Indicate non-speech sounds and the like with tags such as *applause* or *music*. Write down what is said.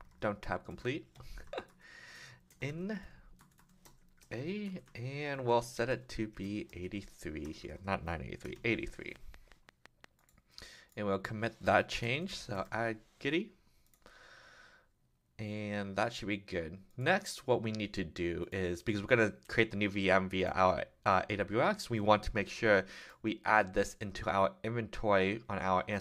don't tab complete *laughs* in a and we'll set it to be 83 here not 983 83 and we'll commit that change. So add gitea and that should be good. Next, what we need to do is, because we're gonna create the new VM via our uh, AWX, we want to make sure we add this into our inventory on our